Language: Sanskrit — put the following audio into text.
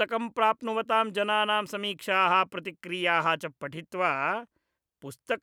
पुस्तकं प्राप्नुवतां जनानां समीक्षाः प्रतिक्रियाः च पठित्वा पुस्तकस्य